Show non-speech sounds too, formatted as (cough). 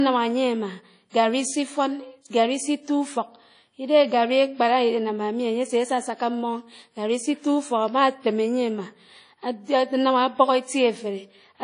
ánám ányé ámá gárri sífón, gárri sífò ùfók, ídéhé gárri ékpád énámá mí ányé sé ásásáká mmóñ, gárri sító ùfók ámátém ányé ámá (unintelligible) ábók éfi áféré,